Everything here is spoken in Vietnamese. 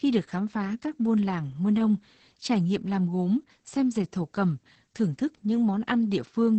khi được khám phá các buôn làng mơ nông, trải nghiệm làm gốm, xem dệt thổ cẩm, thưởng thức những món ăn địa phương